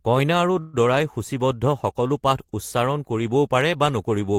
কইনা আৰু বৰে সূচীবদ্ধ সকলো পাঠ উচ্চাৰণ কৰিবও পাৰে বা নকৰিবও